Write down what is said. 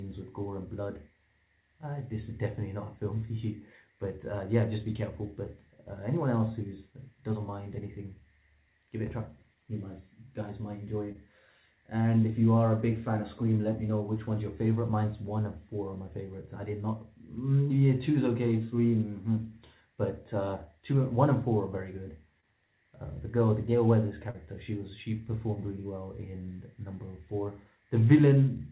with gore and blood uh, this is definitely not a film for you but uh, yeah just be careful but uh, anyone else who doesn't mind anything give it a try you might, guys might enjoy it and if you are a big fan of Scream, let me know which one's your favorite. Mine's one and four are my favorites. I did not. Mm, yeah, two's okay. 3 mm -hmm. but uh, two, one and four are very good. Uh, the girl, the Gale Weathers character, she was she performed really well in number four. The villain,